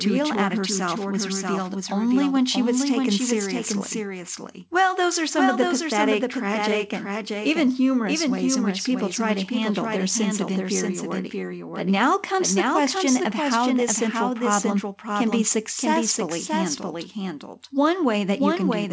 real attitude toward herself was revealed only when she was taken seriously. Well, those are some of the pathetic, tragic, and even humorous ways in which people try to handle their sense of inferiority. But now comes the question of how this central problem can be successfully handled. One way